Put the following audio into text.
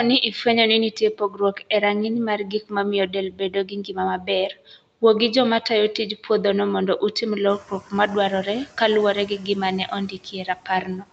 ni ifwenyo ni nitie pogruok e rang'iny mar gik mamiyo del bedo gi ngima maber, wuo gi joma tayo tij puodhono mondo utim lokruok ma dwarore kaluwore gi gima ne ondiki e raparno.